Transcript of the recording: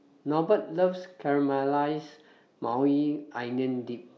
Norbert loves Caramelized Maui Onion Dip